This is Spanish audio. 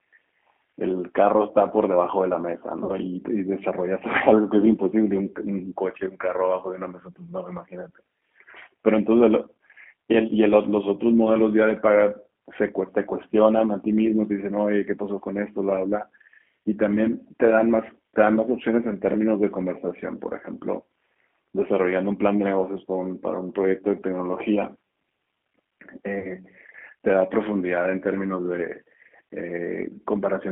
el carro está por debajo de la mesa, ¿no? Y, y desarrollas algo que es imposible, un, un, coche, un carro abajo de una mesa, pues no, imagínate. Pero entonces, el, y el, y el ot- los otros modelos ya de paga se, cu- te cuestionan a ti mismo, te dicen, oye, ¿qué pasó con esto? Bla, bla. Y también te dan más, te dan más opciones en términos de conversación, por ejemplo desarrollando un plan de negocios para un, para un proyecto de tecnología, eh, te da profundidad en términos de eh, comparaciones